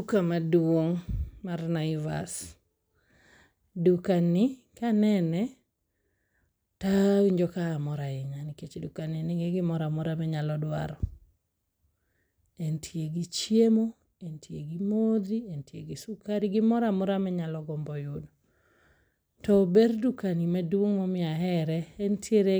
duka maduong' mar Naivas. Duka ni kanene ta awinjo kamor ahinya nikech duka ni nigi gimoramora minyalo dwaro. Entie gi chiemo, entie gi modhi, entie gi sukari[ ,gimoramora minyalo gombo yudo. To ber duka ni maduong' momiyo ahere, entiere